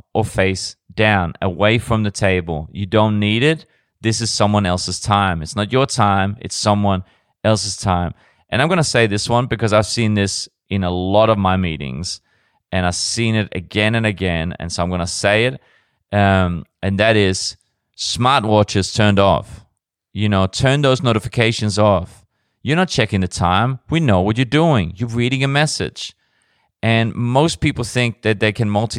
or face down, away from the table. You don't need it. This is someone else's time. It's not your time, it's someone else's time. And I'm going to say this one because I've seen this in a lot of my meetings and I've seen it again and again. And so I'm going to say it um, and that is smartwatches turned off. You know, turn those notifications off. You're not checking the time. We know what you're doing. You're reading a message. And most people think that they can